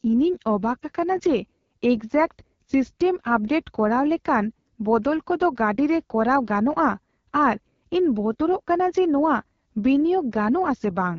ᱤᱧᱤᱧ ᱚᱵᱟᱠ ᱟᱠᱟᱱᱟ ᱡᱮ ᱮᱠᱡᱟᱥᱴ ᱥᱤᱥᱴᱮᱢ ᱟᱯᱜᱨᱮᱰ ᱠᱚᱨᱟᱣ ᱞᱮᱠᱟᱱ ᱵᱚᱫᱚᱞ ᱠᱚᱫᱚ ᱜᱟᱹᱰᱤᱨᱮ ᱠᱚᱨᱟᱣ ᱜᱟᱱᱚᱜᱼᱟ ᱟᱨ ᱤᱧ ᱵᱚᱛᱚᱨᱚᱜ ᱠᱟᱱᱟ ᱡᱮ ᱱᱚᱶᱟ ᱵᱤᱱᱤᱭᱳᱜ ᱜᱟᱱᱚᱜ ᱟᱥᱮ ᱵᱟᱝ